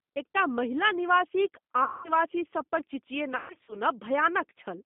एकटा महिला निवासीक निवासीसभ पर चिचियेनाइ सुनब भयानक छल।